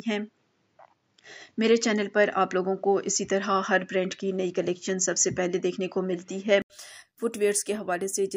हैं मेरे चैनल पर आप लोगों को इसी तरह हर ब्रांड की नई कलेक्शन सबसे पहले देखने को मिलती है फुटवेयर्स के हवाले से